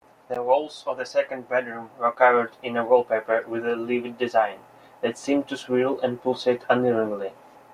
The walls of the second bedroom were covered in a wallpaper with a livid design that seemed to swirl and pulsate unnervingly.